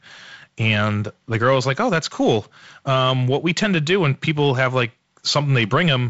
And the girl was like, "Oh, that's cool." Um, what we tend to do when people have like something they bring him,